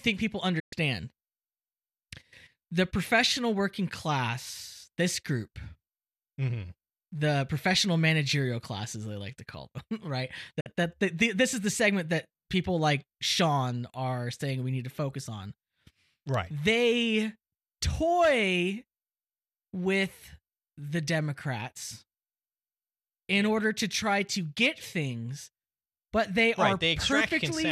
think people understand: the professional working class, this group, mm-hmm. the professional managerial class, as they like to call them, right? That that the, the, this is the segment that people like Sean are saying we need to focus on. Right? They toy with the Democrats in order to try to get things, but they right, are they perfectly